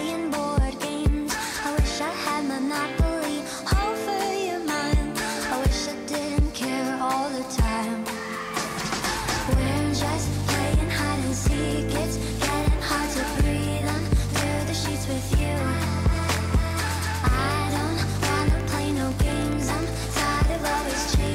playing board games I wish I had Monopoly